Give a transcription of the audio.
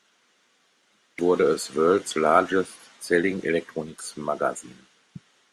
wurde es „World's Largest-Selling Electronics Magazine“.